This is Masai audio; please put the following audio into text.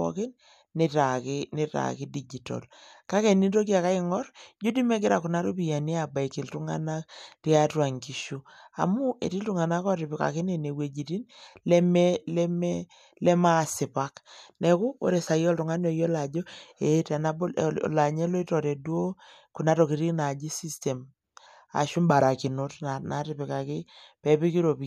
pookin, nitaaki digitol. Kake enintoki ake aingorr, ijo dii mekira kuna ropiyiani aabaiki iltunganak tiatua inkishu. Amu etii iltunganak ootipikaki nene wuejitin, neme lemeasipak, neeku, wore sai oltungani oyiolo ajo we tenabol, laa ninye oitore duo kuna tokitin naaji system, ashu imbarakinot naatipikaki pee epiki